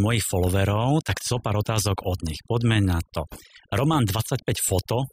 mojich followerov, tak co pár otázok od nich. Poďme na to. Roman 25 foto,